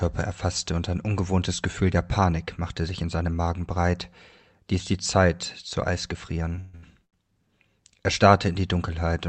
Körper erfasste und ein ungewohntes Gefühl der Panik machte sich in seinem Magen breit, dies die Zeit zu Eis gefrieren. Er starrte in die Dunkelheit